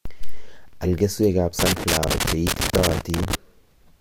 Al keswekab sunflower che ititootin